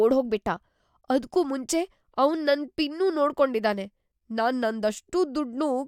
ಓಡ್ಹೋಗ್ಬಿಟ್ಟ! ಅದ್ಕೂ ಮುಂಚೆ ಅವ್ನ್ ನನ್ ಪಿನ್‌ನೂ ನೋಡ್ಕೊಂಡಿದಾನೆ. ನಾನ್ ನಂದಷ್ಟೂ ದುಡ್ನೂ